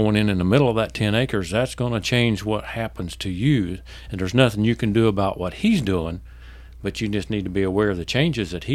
going in in the middle of that 10 acres that's going to change what happens to you and there's nothing you can do about what he's doing but you just need to be aware of the changes that